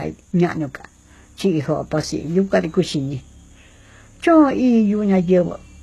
ma'a ñañoká chikoxhi yuka nduka yikoxhin chon iño ñayenguó